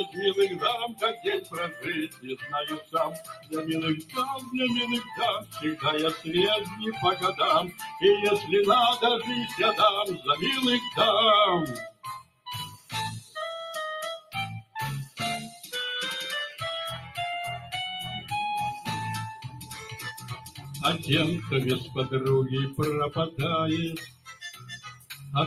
без милых дам, как день прожить не знаю сам. Для милых дам, для милых дам, всегда я свеж не по годам. И если надо, жизнь я дам за милых дам. А тем, кто без подруги пропадает,